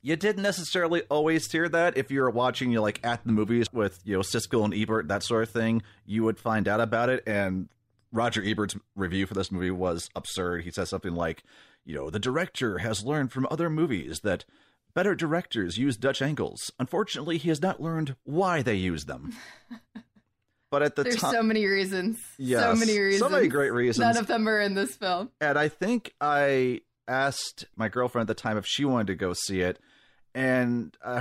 you didn't necessarily always hear that. If you were watching, you know, like at the movies with you know Siskel and Ebert, that sort of thing, you would find out about it. And Roger Ebert's review for this movie was absurd. He says something like, you know, the director has learned from other movies that better directors use Dutch angles. Unfortunately, he has not learned why they use them. But at the there's time, so many reasons. Yes, so many reasons. So many great reasons. None of them are in this film. And I think I asked my girlfriend at the time if she wanted to go see it, and uh,